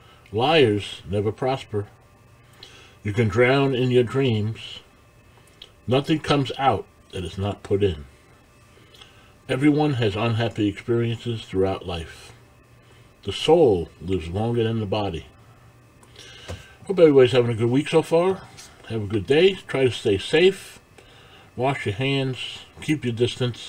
Liars never prosper. You can drown in your dreams. Nothing comes out that is not put in. Everyone has unhappy experiences throughout life. The soul lives longer than the body. Hope everybody's having a good week so far. Have a good day. Try to stay safe. Wash your hands. Keep your distance.